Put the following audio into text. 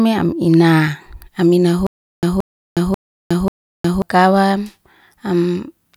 am ina, am ina bakawam am